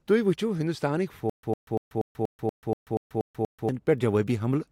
تُہی وُچھو ہندوستانٕکۍ پیٹھ جوٲبی حملہٕ ۔